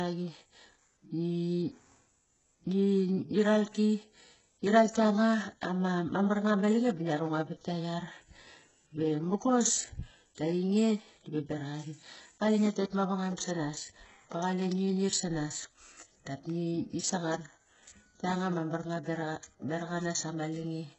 aqi ngi, ngi ralki ngiral kianga ama mar nga ma lange ba ngia rung nga vat gia yar Ve mogos da enge ve beraq aqa kale ngia tet mevangam sanas ba qale nginir sanas Dap ngi sangar kianga ma mar nga berak anas ama lange.